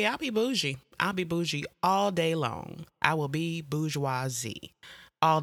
i'll be bougie i'll be bougie all day long i will be bourgeoisie all